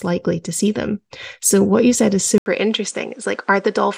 likely to see them. So, what you said is super interesting. It's like, are the dolphins